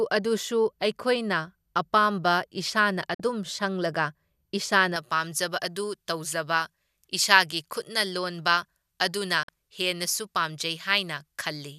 ꯑꯗꯨꯁꯨ ꯑꯩꯈꯣꯢꯅ ꯑꯄꯥꯝꯕ ꯏꯁꯥꯅ ꯑꯗꯨꯝ ꯁꯪꯂꯒ ꯏꯁꯥꯅ ꯄꯥꯝꯖꯕ ꯑꯗꯨ ꯇꯧꯖꯕ, ꯏꯁꯥꯒꯤ ꯈꯨꯠꯅ ꯂꯣꯟꯕ ꯑꯗꯨꯅ ꯍꯦꯟꯅꯁꯨ ꯄꯥꯝꯖꯩ ꯍꯥꯢꯅ ꯈꯜꯂꯤ꯫